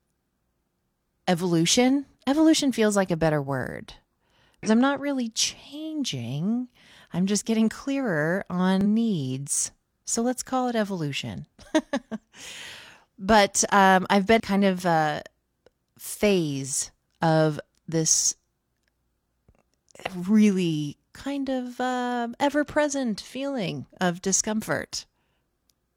evolution. Evolution feels like a better word I'm not really changing. I'm just getting clearer on needs. So let's call it evolution. but um, I've been kind of a phase of this really kind of uh, um, ever present feeling of discomfort.